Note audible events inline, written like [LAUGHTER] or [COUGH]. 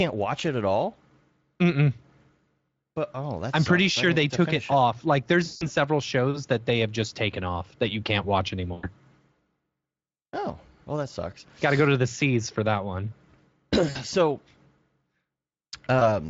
can't watch it at all. mm But oh, that's I'm pretty sure they to took it, it off. Like, there's several shows that they have just taken off that you can't watch anymore. Oh, well, that sucks. Got to go to the seas for that one. [CLEARS THROAT] so, um,